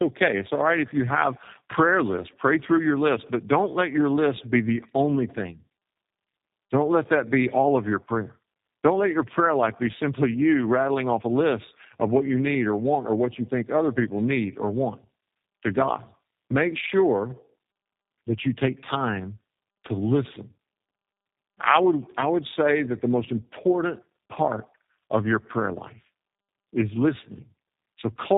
okay. It's all right if you have prayer list. Pray through your list, but don't let your list be the only thing. Don't let that be all of your prayer. Don't let your prayer life be simply you rattling off a list of what you need or want or what you think other people need or want to God. Make sure that you take time to listen. I would, I would say that the most important part of your prayer life is listening. So